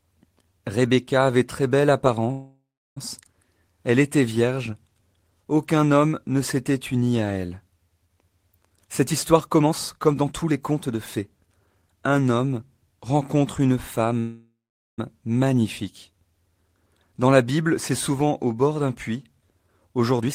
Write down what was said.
Rebecca avait très belle apparence, elle était vierge, aucun homme ne s'était uni à elle. Cette histoire commence comme dans tous les contes de fées. Un homme rencontre une femme magnifique. Dans la Bible, c'est souvent au bord d'un puits, aujourd'hui